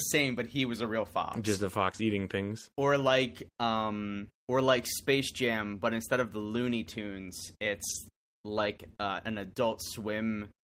same but he was a real fox just a fox eating things or like um or like space jam but instead of the looney tunes it's like uh, an adult swim